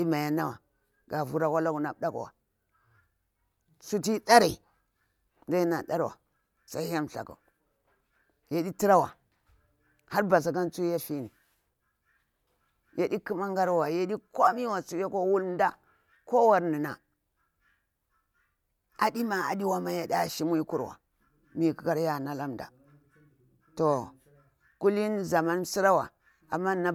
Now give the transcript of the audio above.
mayanawa ga vura akwa laku na ɓdakuwa suti dari ndadi na darwa sai hyel thlaku. Yadi tira wa har basakani tsu yafini. yaɗi ƙumangariwa, yadi ƙomiwa tsu yakwa huwul nda kawari nar nah. Adima adimawe yadiya shimuyi kurwa mi ƙukar ya nala ndah to kuni zaman ntsirawa amah narnah